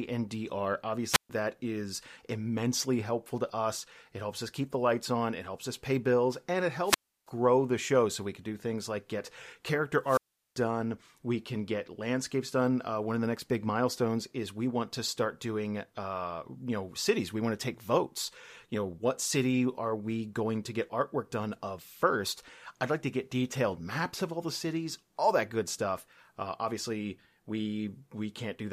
D-A-N-D-R. Obviously, that is immensely helpful to us. It helps us keep the lights on, it helps us pay bills, and it helps grow the show so we can do things like get character done. We can get landscapes done. Uh, one of the next big milestones is we want to start doing, uh, you know, cities. We want to take votes. You know, what city are we going to get artwork done of first? I'd like to get detailed maps of all the cities, all that good stuff. Uh, obviously, we we can't do